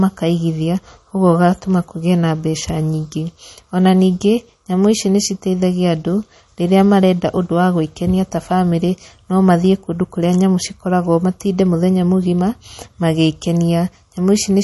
makaigithia, ũguo ũgatũma kũgiĩ na mbeca nyingĩ. Ona ningĩ, nyamũ ici nĩ citeithagia andũ, rĩrĩa marenda ũndũ wa gwĩkenia ta bamĩrĩ no mathiĩ kũndũ kũrĩa nyamũ cikoragwo matinde mũthenya mũgima magĩkenia. Nyamũ ici nĩ